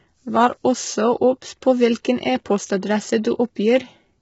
Vær også obs på hvilken e-postadresse du oppgir.